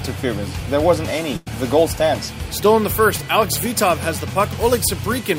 interference. There wasn't any. The goal stands. Still in the first, Alex Svitov has the puck. Oleg Saprykin